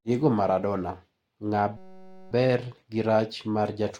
Diego Maradona: Ng`e ber gi rach mar